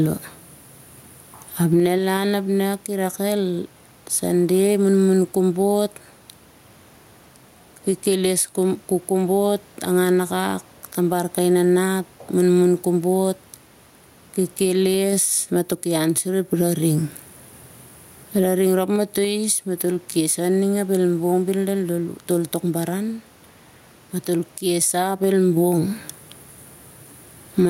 ap nah el han ap kirak el sunde, munmun kobot kuk kobot. angan akak tabar kai nana kekeles matoh ki han sur ep araring. araring rop matol his matol kes sah ning ap el bong bel del tol tok baran. matol kes sah ap el bong.